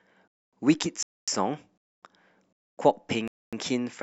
Wykidd Song Kwok Peng Kin